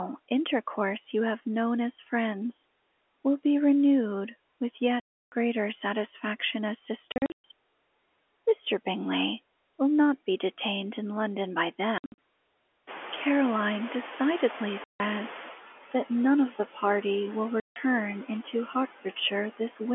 intercourse you have known as friends will be renewed with yet greater satisfaction as sisters? Mr. Bingley will not be detained in London by them. Caroline decidedly says that none of the party will return into Hertfordshire this